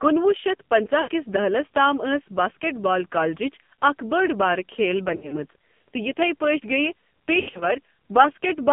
کُنہٕ وُہ شتھ پنٛژاہ کِس دہلس تام ٲس باسکٹ بال کالجٕچ اکھ بٔڑ بارٕ کھیل بنیمٕژ تہٕ یتھٕے پٲٹھۍ گٔیۍ پیشہِ ور باسکٹ